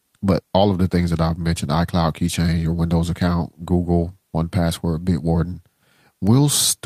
but all of the things that I've mentioned iCloud Keychain, your Windows account, Google, One Password, Bitwarden will store